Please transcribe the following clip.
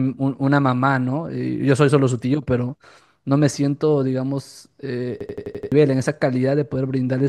m- un- una mamá, ¿no? Eh, yo soy solo su tío, pero no me siento, digamos, eh, nivel, en esa calidad de poder brindar